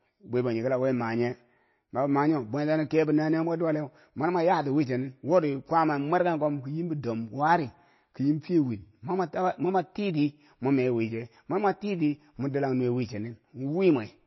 bwe bangjinghe ki la we ma nye? mabi ma nyo. bwentano kebo naniya mwe duwa leu, mani mwa ya ti wiche nin, wori kwaama mwer kang kom ko yim bi dom wari ko yim fiye win moma ta- ma mwa titi mwi me wiiche, mo mwa titi mo dilang nuwe wiiche nin wii mwe,